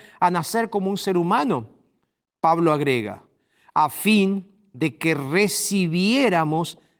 a nacer como un ser humano? Pablo agrega, a fin de que recibiéramos